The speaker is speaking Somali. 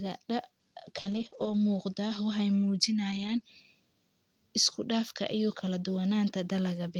dha kale oo muuqda huhey muujinayaan. Isku dhafka iyuu kala duwanaanta dalaga